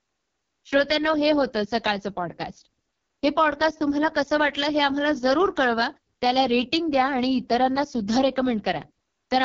श्रोत्यांनो हे होतं सकाळचं पॉडकास्ट हे पॉडकास्ट तुम्हाला कसं वाटलं हे आम्हाला जरूर कळवा त्याला रेटिंग द्या आणि इतरांना सुद्धा रेकमेंड करा तर